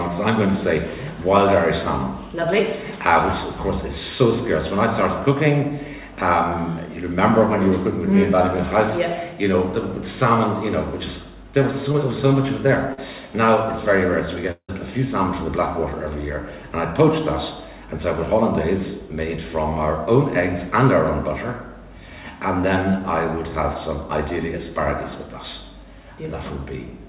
because I'm going to say wild Irish salmon. Lovely. Uh, which of course is so scarce. When I started cooking, um, you remember when you were cooking with mm. me in mm. Ballymaloe House, yeah. you know, the, the salmon, you know, which is there was so, there was so much of it there. Now it's very rare, so we get little, a few salmon from the Blackwater every year, and I poach that, and so i would hollandaise made from our own eggs and our own butter, and then I would have some ideally asparagus with that, and that would be